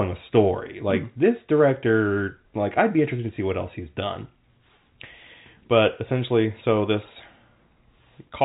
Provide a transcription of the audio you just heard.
a story. Hmm. Like mm-hmm. this director, like I'd be interested to see what else he's done. But essentially, so this